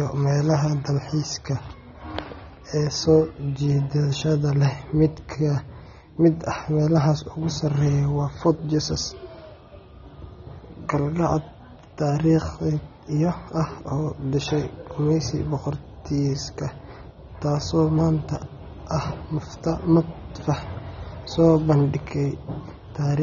meelaha dalxiiska ee soo jiidashada leh. Mid ka mid ah meelaha ugu sareeya waa Fort Jesus, qalcad taariikhi ah oo uu dhisay gumeysigii Boortaqiiska, taasoo maanta ah matxaf soo bandhigaya